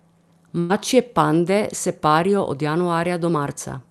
Mačje pande se parijo od januarja do marca.